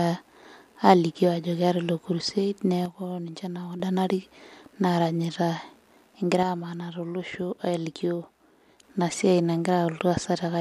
uh alikio ajo keeta naa ilo kurused neeku ninche naa kunda narik naranyita engira amanaa tolosho alikio ina siai nagira alotu aasa te